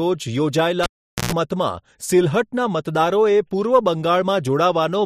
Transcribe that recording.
રોજ યોજાયેલા લોકમતમાં સિલ્હટના મતદારોએ પૂર્વ બંગાળમાં જોડાવાનો